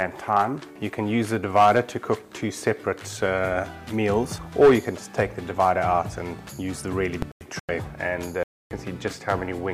and time. You can use the divider to cook two separate uh, meals or you can just take the divider out and use the really tray and uh, see just how many wings